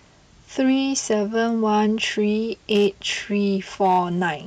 three seven one three eight three four nine